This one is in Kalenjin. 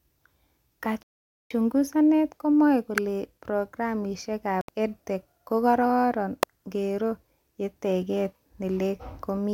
Kachungusanet komae kole programishekab EdTech kokararon ngeroo yo teket nelek